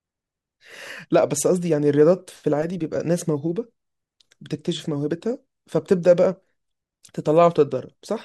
لا بس قصدي يعني الرياضات في العادي بيبقى ناس موهوبة بتكتشف موهبتها فبتبدأ بقى تطلعها وتتدرب صح؟